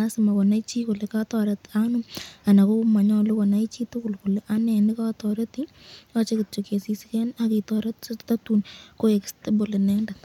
sure ale kaek stable inendet.